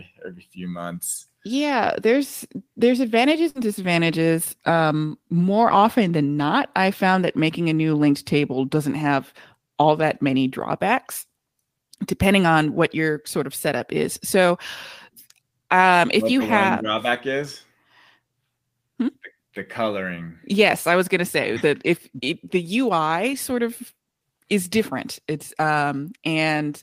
every few months. Yeah, there's there's advantages and disadvantages. Um, more often than not, I found that making a new linked table doesn't have all that many drawbacks, depending on what your sort of setup is. So, um, if what you have drawback is hmm? the, coloring. Yes, I was going to say that if it, the UI sort of is different, it's um and